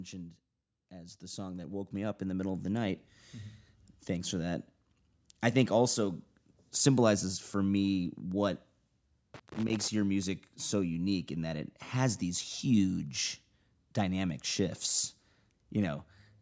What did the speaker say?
mentioned as the song that woke me up in the middle of the night mm-hmm. thanks for that i think also symbolizes for me what makes your music so unique in that it has these huge dynamic shifts you know